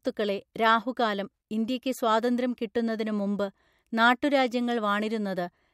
സുഹൃത്തുക്കളേ രാഹുകാലം ഇന്ത്യക്ക് സ്വാതന്ത്ര്യം കിട്ടുന്നതിനുമുമ്പ് നാട്ടുരാജ്യങ്ങൾ വാണിരുന്നത്